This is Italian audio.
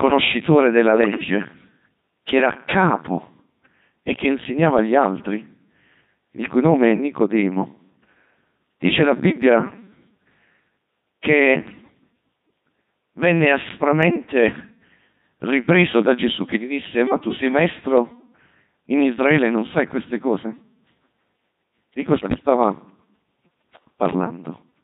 conoscitore della legge, che era capo e che insegnava agli altri, il cui nome è Nicodemo, dice la Bibbia che venne aspramente ripreso da Gesù che gli disse, ma tu sei maestro in Israele e non sai queste cose? Di cosa gli stava parlando.